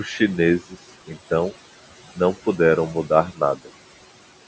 chineses, então, não puderam mudar nada.